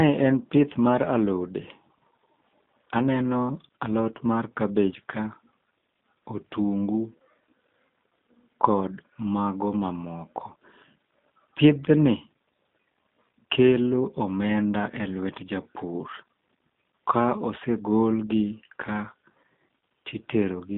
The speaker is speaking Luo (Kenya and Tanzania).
en pith mar alode. Aneno alot mar kabej ka otungu kod mago mamoko. Pidh ni kelo omenda e lwet japur. Ka osegol gi ka titero gi